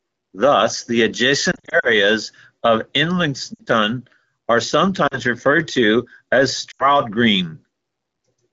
Thus, the adjacent areas of Islington are sometimes referred to as Stroud Green.